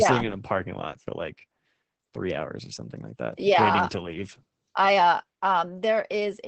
yeah. sitting in a parking lot for like three hours or something like that. Yeah, waiting to leave. I uh um there is